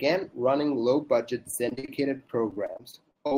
began running low-budget syndicated programs,